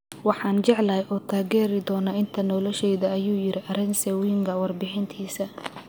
"Waxaan jecelahay oo taageeri doonaa inta nolosheyda," ayuu yiri Arsène Wenger warbixintiisa.